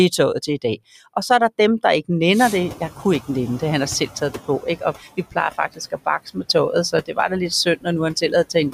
Det er toget til i dag. Og så er der dem, der ikke nænder det. Jeg kunne ikke nænde det, han har selv taget det på. Ikke? Og vi plejer faktisk at bakse med toget, så det var da lidt synd, når nu han selv havde taget